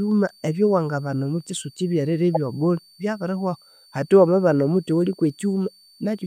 ebiwuma ebya wangabana omukyisukyi ebyerirya ebyabule byabirihwahu hathya wamabana omuthi owalhi kwekiwuma nakyu